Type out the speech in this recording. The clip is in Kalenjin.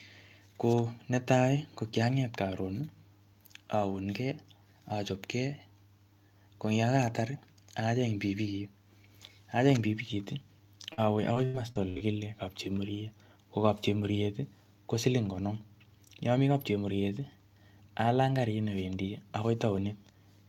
Ko netai ko kianget karon aungee, achopgee koyekatar acheng' pikipikit. Acheng' pikipikit aweakoi masta ole kile kapchemuriet. Ko kapchemuriet ko siling konom. Ye ami kapchemuriet alany karit newendi akoi taonit